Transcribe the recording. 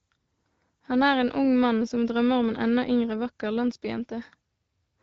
Han er en ung mann som drømmer om en enda yngre, vakker landsbyjente.